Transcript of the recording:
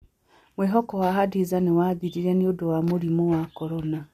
Mwĩhoko wa Khadiza nĩ wathirire nĩ ũndũ wa mũrimũ wa corona.